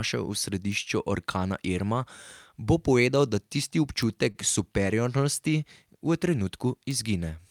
znašel v središču orkana Irma, bo povedal, da tisti občutek superiornosti v trenutku izgine.